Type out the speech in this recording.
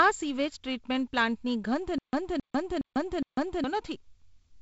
આ sewage treatment પ્લાન્ટની ગંધને નથી.